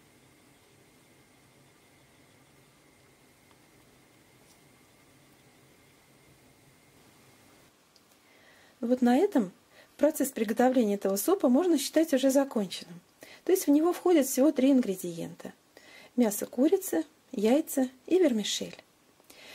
Вот на этом процесс приготовления этого супа можно считать уже законченным. То есть в него входят всего три ингредиента. Мясо курицы, яйца и вермишель.